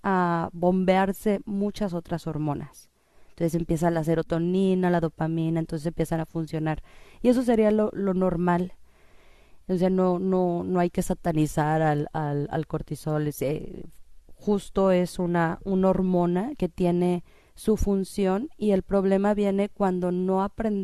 a bombearse muchas otras hormonas. Entonces empieza la serotonina, la dopamina, entonces empiezan a funcionar. Y eso sería lo, lo normal o sea, no, no, no hay que satanizar al, al, al cortisol. Es, eh, justo es una, una hormona que tiene su función y el problema viene cuando no aprendemos